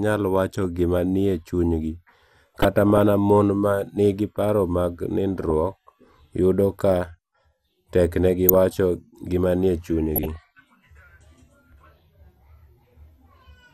nyal wacho gima nie chunygi, kata mana mon ma nigi paro mag nindruok, yudo ka teknegi wacho gima nie chunygi.